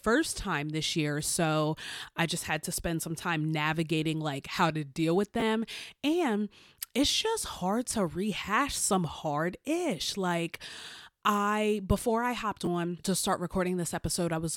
first time this year. So I just had to spend some time navigating like how to deal with them. And it's just hard to rehash some hard ish. Like, I, before I hopped on to start recording this episode, I was